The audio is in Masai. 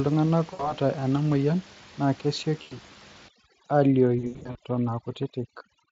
iltunganak ooota ena moyian naa kesioki alioyu eton aa kutitik